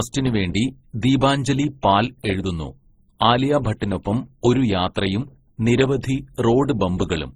പോസ്റ്റിനുവേണ്ടി ദീപാഞ്ജലി പാൽ എഴുതുന്നു, ആലിയ ഭട്ടിനൊപ്പം ഒരു യാത്രയും നിരവധി റോഡ് ബമ്പുകളും.